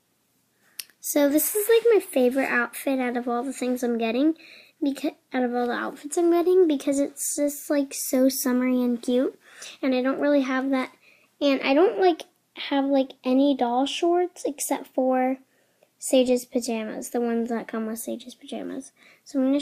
So this is like my favorite outfit out of all the things I'm getting because out of all the outfits I'm getting because it's just like so summery and cute and I don't really have that and I don't like have like any doll shorts except for Sage's pajamas, the ones that come with Sage's pajamas. So I'm going